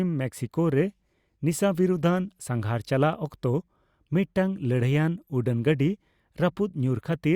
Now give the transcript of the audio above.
ᱢᱮᱠᱥᱤᱠᱳᱨᱮ ᱱᱤᱥᱟᱹᱵᱤᱨᱩᱫᱟᱱ ᱥᱟᱸᱜᱷᱟᱨ ᱪᱟᱞᱟᱜ ᱚᱠᱛᱚ ᱢᱤᱫᱴᱟᱝ ᱞᱟᱹᱲᱦᱟᱹᱭᱟᱱ ᱩᱰᱟᱹᱱ ᱜᱟᱰᱤ ᱨᱟᱯᱩᱫ ᱧᱩᱨ ᱠᱷᱟᱛᱤᱨ